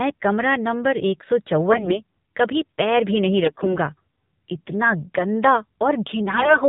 कमरा नंबर एक सौ चौवन में कभी पैर भी नहीं रखूंगा, इतना गंदा और घिनाया